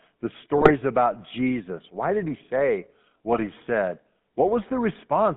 the stories about Jesus. Why did he say what he said? What was the response